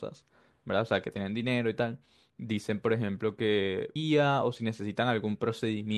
¿verdad? O sea, que tienen dinero y tal, dicen, por ejemplo, que cirugía o si necesitan algún procedimiento